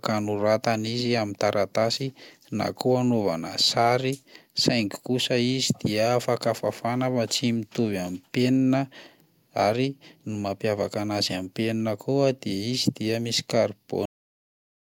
anoratana izy amin'ny taratasy na koa anaovana sary saingy kosa izy dia afaka fafana fa tsy mitovy amin'ny penina ary ny mampiavaka anazy amin'ny penina koa dia izy dia misy karbaona